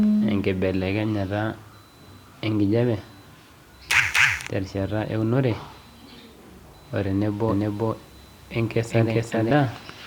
enkibelekenyata enkijape terishata eunore otenebo enkesare na